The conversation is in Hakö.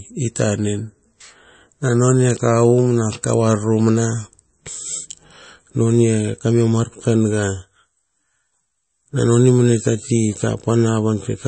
i tanen na noni u kawu mna kawu a rrumna. noni e kami a markoto a niga na noni mene tati tapana bante